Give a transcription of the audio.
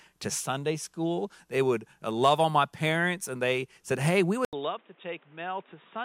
to Sunday school. They would uh, love on my parents, and they said, Hey, we would love to take Mel to Sunday